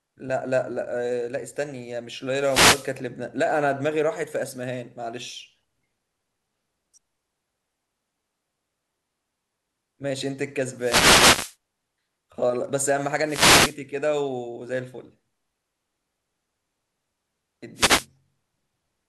لا لا لا آه، لا استني هي مش ليلى مراد كانت لبنان لا انا دماغي راحت في اسمهان معلش ماشي انت الكسبان خلاص بس اهم حاجة انك فكيتي كده وزي الفل اديني